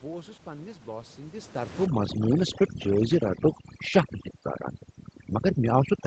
اوسس پننس باس سٕنٛد طرفہٕ مضمونس پیٹھ جٲیزٕ رٹنک شاہ رٔٹتھ پیٛاران، مگر یہ آو تمہ